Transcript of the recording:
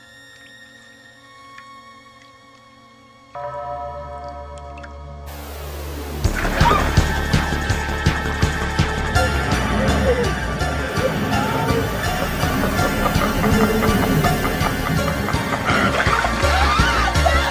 Thank you